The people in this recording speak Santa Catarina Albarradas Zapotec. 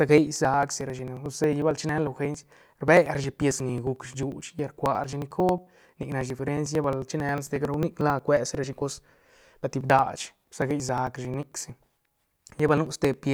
rsagei sac si rashi ne osea lla bal chine la ne lo agenci rbe ra shi pies ni guc shuuch lla rcua rashi ni coob nic nac diferenci lla bal chine ra ne ste caro nic la cuesi rashi cos lat ni bdash rsagei sac rashi ne nic si lla bal nu ste pies